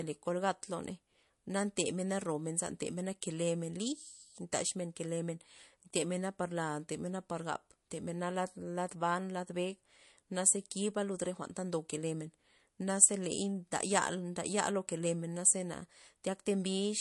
ndole kolgat loney na ntemena romen za ntemena kelemen lij taxmen kelemen temena par la temena par gap temena par lad- lad ban lad bej naze kiba lud re jwa'n ndob kelemen naze len ndaya ya lo kelemen ze na tyaktey mbix